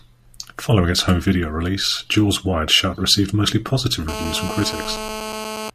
Following its home video release, "Jaws Wired Shut" received mostly positive reviews from critics.